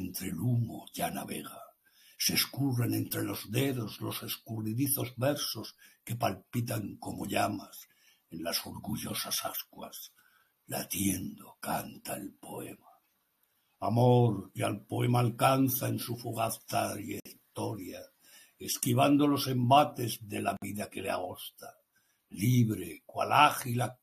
entre el humo ya navega. Se escurren entre los dedos los escurridizos versos que palpitan como llamas en las orgullosas ascuas. Latiendo canta el poema. Amor y al poema alcanza en su fugaz trayectoria, esquivando los embates de la vida que le agosta. Libre, cual ágil